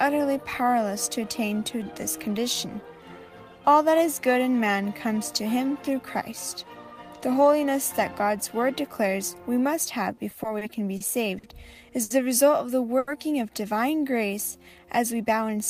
utterly powerless to attain to this condition. All that is good in man comes to him through Christ. The holiness that God's Word declares we must have before we can be saved is the result of the working of divine grace as we bow in